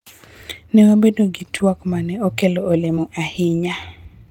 Ne wabedo gi twak ma ne okelo olemo ahinya.